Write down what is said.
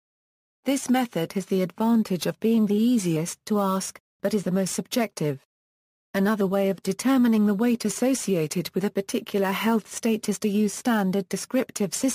This method has the advantage of being the easiest to ask, but is the most subjective. Another way of determining the weight associated with a particular health state is to use standard descriptive